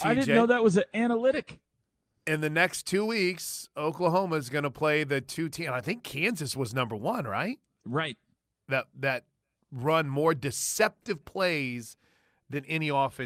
I didn't know that was an analytic. In the next two weeks, Oklahoma is going to play the two team. I think Kansas was number one, right? Right. That that run more deceptive plays than any offense